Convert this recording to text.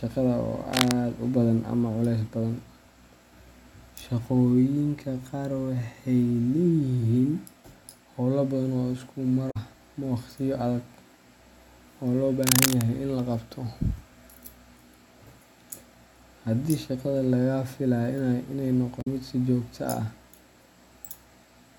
shaqada oo aad u badan ama culeys badan. Shaqooyinka qaar waxay leeyihiin hawlo badan oo isku mar ah ama waqtiyo adag oo loo baahan yahay in la qabto. Haddii shaqada laga filayo inay noqoto mid si joogto ah